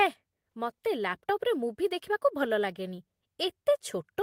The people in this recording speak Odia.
ହେ, ମତେ ଲ୍ୟାପ୍ଟପ୍‌ରେ ମୁଭି ଦେଖିବାକୁ ଭଲଲାଗେନି । ଏତେ ଛୋଟ